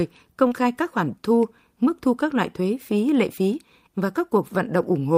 công khai các khoản thu, mức thu các loại thuế phí, lệ phí và các cuộc vận động ủng hộ,